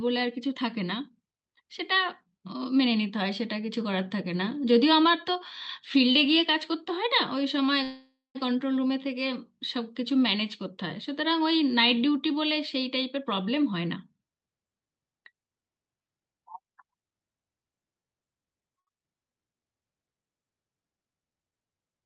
বলে আর কিছু থাকে না সেটা আহ, মেনে নিতে হয় সেটা কিছু করার থাকে না যদিও আমার তো ফিল্ডে গিয়ে কাজ করতে হয় না ওই সময় কন্ট্রোল রুমে থেকে সব কিছু ম্যানেজ করতে হয় সুতরাং ওই নাইট ডিউটি বলে সেই টাইপের প্রবলেম হয় না